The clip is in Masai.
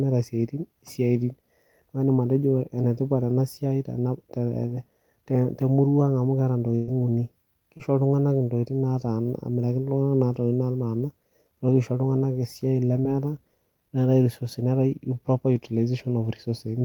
lemeeta esiaetini, isiaetin naidim atejo enetipat ena siae temurua Ang amu keeta ntokitin uni keisho iltungana ntokitin amiraki aisho naatana netoiki aishoo iltungana isiatini iltungana lemeeta neeta resources neetae proper utilization of resources